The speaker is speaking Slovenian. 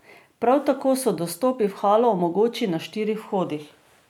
Prav tako so dostopi v halo mogoči na štirih vhodih.